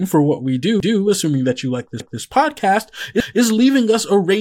for what we do, assuming that you like this podcast, is leaving us a